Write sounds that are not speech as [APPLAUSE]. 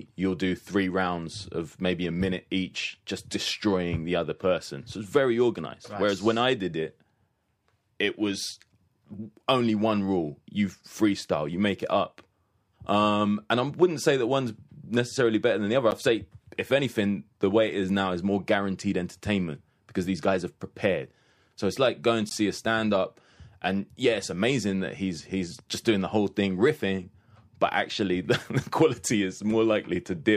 you'll do three rounds of maybe a minute each, just destroying the other person. So it's very organized. Whereas when I did it, it was only one rule you freestyle, you make it up. Um, and I wouldn't say that one's necessarily better than the other. I'd say, if anything, the way it is now is more guaranteed entertainment because these guys have prepared. So it's like going to see a stand up, and yeah, it's amazing that he's he's just doing the whole thing riffing, but actually [LAUGHS] the, the quality is more likely to dip